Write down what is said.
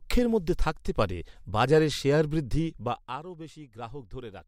লক্ষ্যের মধ্যে থাকতে পারে, বাজারে শেয়ার বৃদ্ধি বা আরও বেশি গ্রাহক ধরে